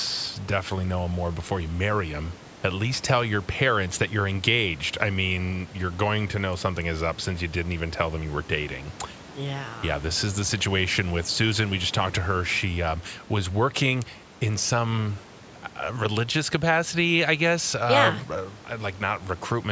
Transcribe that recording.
Definitely know him more before you marry him. At least tell your parents that you're engaged. I mean, you're going to know something is up since you didn't even tell them you were dating. Yeah. Yeah, this is the situation with Susan. We just talked to her. She um, was working in some uh, religious capacity, I guess. Uh, yeah. Uh, like not recruitment,